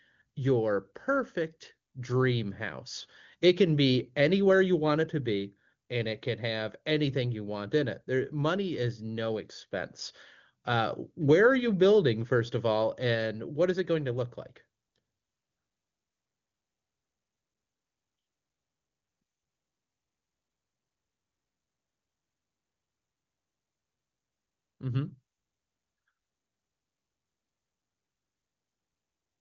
your perfect dream house. It can be anywhere you want it to be, and it can have anything you want in it. There, money is no expense. Uh, where are you building, first of all, and what is it going to look like? hmm